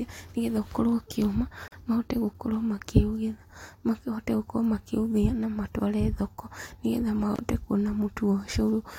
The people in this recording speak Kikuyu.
nĩgetha ũkorwo ũkĩũma, mahote gũkorwo makĩũgetha, mahote gũkorwo makĩũthĩa na matware thoko. Mahote kuona mũtu wa ũcũrũ,